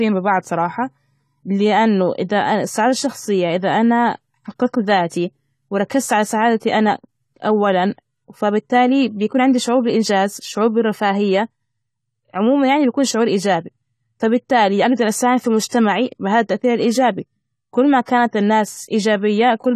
ببعض صراحة، لأنه إذا السعادة الشخصية إذا أنا حققت ذاتي وركزت على سعادتي أنا أولا، فبالتالي بكون عندي شعور بالإنجاز، شعور بالرفاهية، عموما يعني بكون شعور إيجابي، فبالتالي أجدر أساهم في مجتمعي بهذا التأثير الإيجابي، كل ما كانت الناس إيجابية، كل